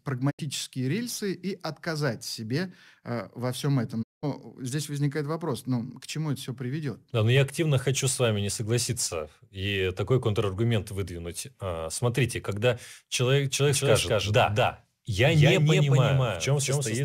прагматические рельсы и отказать себе э, во всем этом. Но здесь возникает вопрос, ну, к чему это все приведет? Да, но я активно хочу с вами не согласиться и такой контраргумент выдвинуть. Э, смотрите, когда человек, человек скажет «да», я не понимаю, в чем состоит